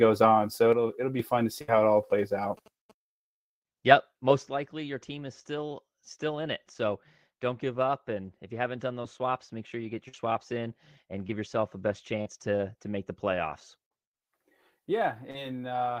goes on. So it'll it'll be fun to see how it all plays out. Yep, most likely your team is still still in it. So don't give up and if you haven't done those swaps, make sure you get your swaps in and give yourself a best chance to to make the playoffs. Yeah, and uh,